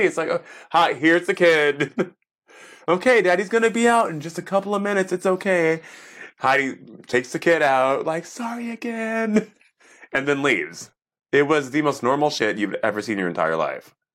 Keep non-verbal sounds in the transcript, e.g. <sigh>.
It's like, oh, hi, here's the kid. <laughs> okay, daddy's going to be out in just a couple of minutes. It's okay. Heidi takes the kid out, like, sorry again, <laughs> and then leaves. It was the most normal shit you've ever seen in your entire life.